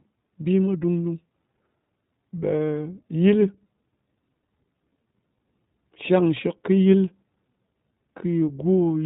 bi mwa dung-dung. Ɓe yɨlɨ, shang shɨk kɨ yɨlɨ. Kɨ ye go kɨ